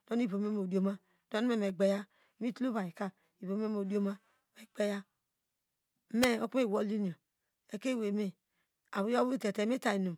ohonu wome modiomu tenu megbeye metul ovaika ivome modiome migbeye me okon mewolye ekein